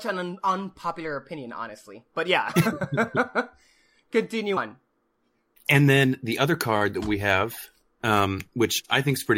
an un- unpopular opinion, honestly. But yeah, continue on. And then the other card that we have, um, which I think is pretty